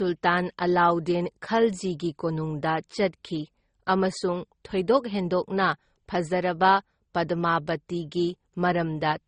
ꯁꯨꯜꯇꯥꯟ ꯑꯂꯥꯎꯗꯤꯟ ꯈꯜꯖꯤꯒꯤ ꯀꯣꯅꯨꯡꯗ ꯆꯠꯈꯤ ꯑꯃꯁꯨꯡ ꯊꯣꯏꯗꯣꯛ ꯍꯦꯟꯗꯣꯛꯅ ꯐꯖꯔꯕ ꯄꯗꯃꯥꯕꯇꯤꯒꯤ ꯃꯔꯝꯗ